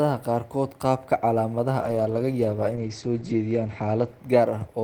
qaarkood, qaabka calaamadaha ayaa laga yaabaa inay soo jeediyaan xaalad gaar ah